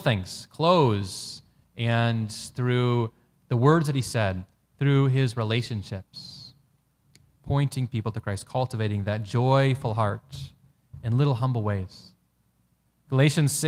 things, clothes, and through the words that he said, through his relationships, pointing people to Christ, cultivating that joyful heart in little humble ways. Galatians